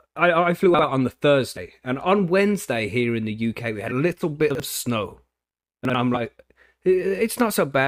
I, I flew out on the Thursday, and on Wednesday here in the UK, we had little bit of snow. And I'm like, it's not so bad.